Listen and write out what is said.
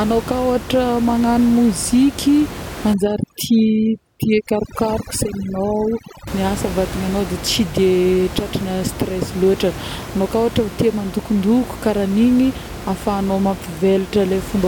agnao ka ôhatra managno moziky manjary tia tia karokaroky saignignao, miasa vatanagnao de tsy de tratrigna stress lôtry, agnao ka ôhatra tia mandokondoko karaha igny afahagnao mampivelatra le fomba